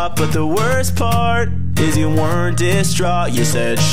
But the worst part is you weren't distraught. You said, shit,